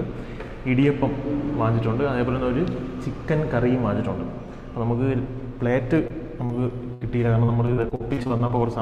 ഇടിയപ്പം വാങ്ങിച്ചിട്ടുണ്ട് അതേപോലെ തന്നെ ഒരു ചിക്കൻ കറിയും വാങ്ങിച്ചിട്ടുണ്ട് അപ്പോൾ നമുക്ക് പ്ലേറ്റ് നമുക്ക് കിട്ടിയില്ല കാരണം നമ്മൾ ഇതൊക്കെ ഒപ്പിച്ച് വന്നപ്പോൾ കുറച്ച്